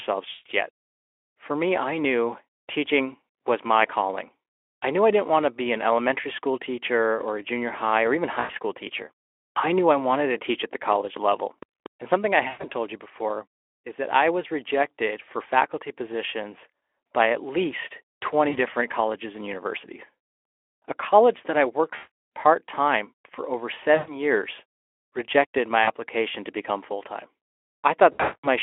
yourselves just yet. For me, I knew teaching was my calling. I knew I didn't want to be an elementary school teacher or a junior high or even high school teacher. I knew I wanted to teach at the college level. And something I haven't told you before is that I was rejected for faculty positions by at least 20 different colleges and universities. A college that I worked part time for over seven years rejected my application to become full time. I thought that was my